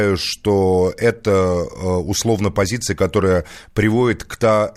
что это э, условно позиция, которая приводит к, та,